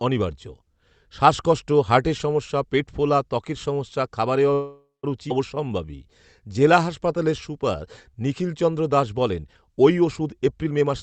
অনিবার্য৷ শ্বাসকষ্ট, হার্টের সমস্যা, পেট ফোলা, ত্বকের সমস্যা, খাবারে অরুচি অবশ্যম্ভাবী৷ জেলা হাসপাতালের সুপার নিখিলচন্দ্র দাস বলেন, “ওই ওষুধ এপ্রিল মে মাস